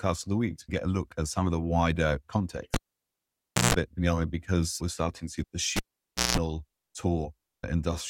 podcast of the week to get a look at some of the wider context. bit, Naomi, because we're starting to see the Shifa Tunnel Tour industrial